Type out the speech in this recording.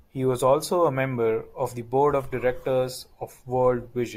He was also a member of the board of directors of World Vision.